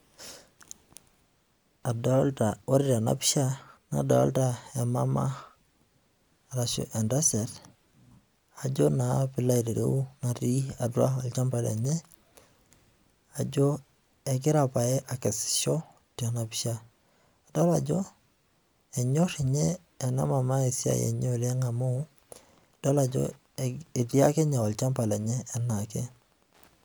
Adolita, ore tena pisha nadolita emama arashu entasat ajo naa piilo aitereu natii atwa olchamba lenye ajo egira pae akesisho tena pisha. Adol ajo enyorr ninye ena maama esiai enye oleng amu, idol ajo etii ake ninye olchamba lenye enaake.